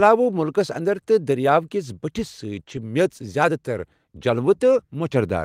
علاوٕ مُلکَس انٛدر تہٕ دریاو کِس بٔٹھِس سۭتۍ چھِ میٚژ زیادٕ تر جلو تہٕ مۄچردار